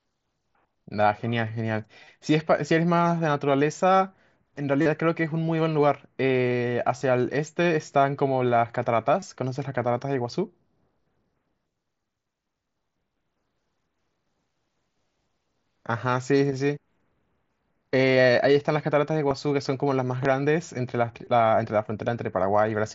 Nada, genial, genial. Si, es pa- si eres más de naturaleza, en realidad creo que es un muy buen lugar. Eh, hacia el este están como las cataratas. ¿Conoces las cataratas de Iguazú? Ajá, sí, sí, sí. Eh, ahí están las cataratas de Iguazú, que son como las más grandes entre las- la, entre la frontera entre Paraguay, Brasil